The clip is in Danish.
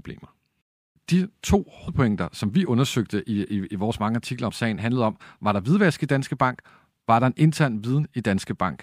problemer de to hovedpunkter, som vi undersøgte i, i, i vores mange artikler om sagen, handlede om, var der hvidvask i Danske Bank, var der en intern viden i Danske Bank